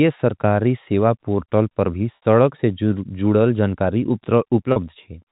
सरकारी सेवा पोर्टल पर भी सडग से जुड़ल जनकारी उपलब्द है।